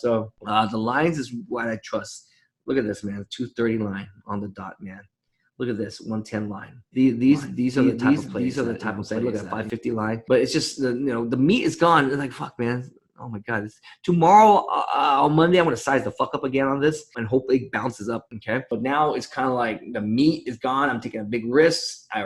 So uh, the lines is what I trust. Look at this, man. Two thirty line on the dot, man look at this 110 line. The, these these are the type of plays that you know I'm saying. Look at 550 line, but it's just the, you know the meat is gone. It's like fuck, man. Oh my god! This, tomorrow uh, uh, on Monday, I'm gonna size the fuck up again on this and hope it bounces up. Okay, but now it's kind of like the meat is gone. I'm taking a big risk. I